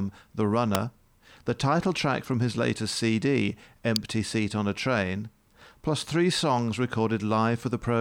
The Runner, the title track from his latest CD, Empty Seat on a Train, plus three songs recorded live for the